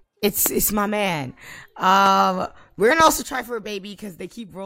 It's it's my man. Um, we're gonna also try for a baby because they keep